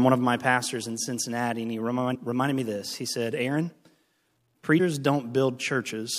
one of my pastors in Cincinnati, and he remind, reminded me this. He said, Aaron, preachers don't build churches,